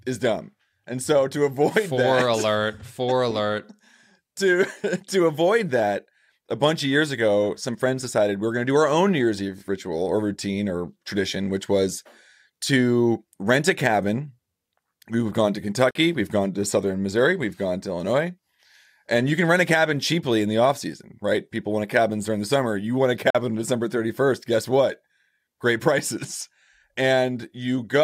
is dumb. And so to avoid for that, alert, for alert, to to avoid that, a bunch of years ago, some friends decided we are going to do our own New Year's Eve ritual or routine or tradition, which was to rent a cabin. We've gone to Kentucky, we've gone to Southern Missouri, we've gone to Illinois, and you can rent a cabin cheaply in the off season, right? People want a cabins during the summer. You want a cabin December thirty first. Guess what? Great prices and you